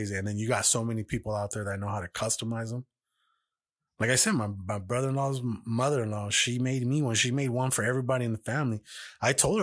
And then you got so many people out there that know how to customize them like I said, my, my brother in law's mother in law, she made me one. She made one for everybody in the family. I told her,